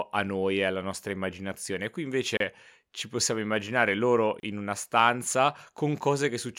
a noi e alla nostra immaginazione. Qui invece ci possiamo immaginare loro in una stanza con cose che